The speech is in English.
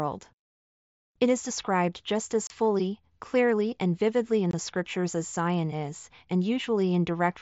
world. It is described just as fully, clearly, and vividly in the scriptures as Zion is, and usually in direct